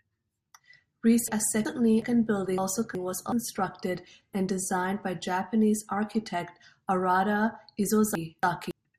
Recently a second building was also constructed and designed by Japanese architect Arata Isozaki.